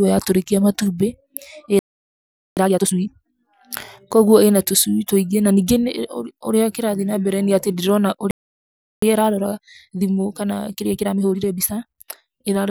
yatũrĩkia matumbĩ, ĩragĩa tũcui, koguo ĩna tũcui tũingĩ naningĩ nĩ, ũrĩa kĩrathiĩ nambere nĩatĩ ndĩrona ũrĩa ĩrarora thimũ, kana kĩrĩa kĩramĩhũrire mbica, ĩrarora